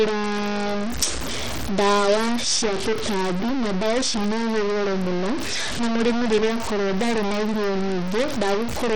ndawa cia tũtambi, na ndawa ici nĩ irĩ goro mũno, na mũrĩmi rĩrĩa akorwo ndarĩ na irio nyingĩ ndagũkorwo